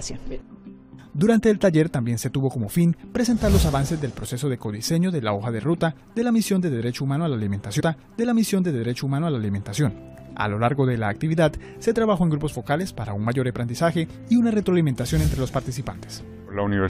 Durante el taller también se tuvo como fin presentar los avances del proceso de codiseño de la hoja de ruta de la misión de derecho humano a la alimentación. A lo largo de la actividad se trabajó en grupos focales para un mayor aprendizaje y una retroalimentación entre los participantes la Universidad